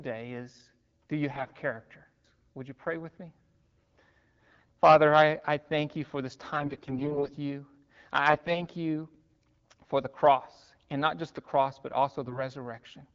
today is Do you have character? Would you pray with me? Father, I, I thank you for this time to commune with you. I, I thank you for the cross, and not just the cross, but also the resurrection.